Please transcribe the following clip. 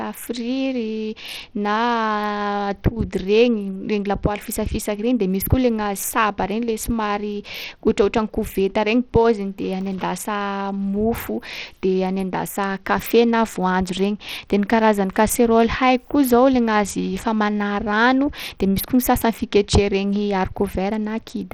friry, na atody regny, regny lapoaly fisafisaky regny. De misy koa le gnazy saba regny le somary, ohatrohatran’ny koveta regny paoziny de anendasa mofo, de anendasa kafe na voanjo regny. De ny karazan’ny kaseraoly haiko koa zao le gnazy famana rano, de misy koa ny sasa fiketreha regny haricot vert na kida